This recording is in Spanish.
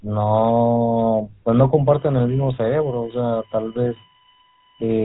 no, pues no comparten el mismo cerebro. O sea, tal vez eh,